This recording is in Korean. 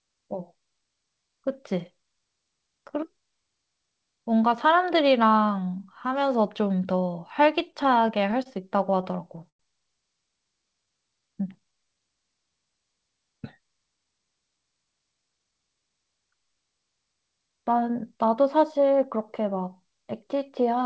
어. 그치. 크로- 뭔가 사람들이랑 하면서 좀 더 활기차게 할 수 있다고 하더라고. 응. 난, 나도 사실 그렇게 막 액티비티 한